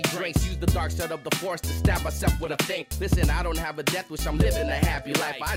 drinks. Use the dark side of the force to stab myself with a thing. Listen, I don't have a death wish, I'm living a happy life. I